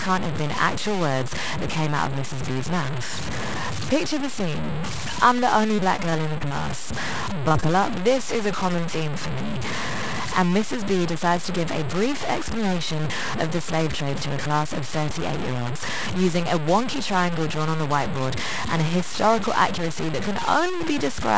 can't have been actual words that came out of Mrs. B's mouth. Picture the scene I'm the only black girl in the class. Buckle up, this is a common theme for me and Mrs. B decides to give a brief explanation of the slave trade to a class of 38 year olds using a wonky triangle drawn on the whiteboard and a historical accuracy that can only be described